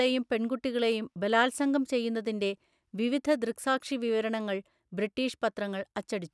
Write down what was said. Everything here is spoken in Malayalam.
പെൺകുട്ടികളെയും ബലാത്സംഗം ചെയ്യുന്നതിന്‍റെ വിവിധ ദൃക്‌സാക്ഷിവിവരണങ്ങൾ ബ്രിട്ടീഷ് പത്രങ്ങൾ അച്ചടിച്ചു.